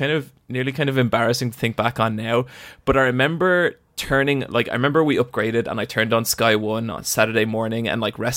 kind of nearly kind of embarrassing to think back on now. But I remember turning like I remember we upgraded and I turned on Sky One on Saturday morning and like